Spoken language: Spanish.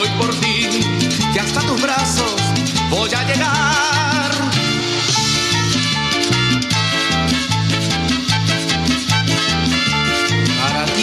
por ti, que hasta tus brazos voy a llegar. Para ti,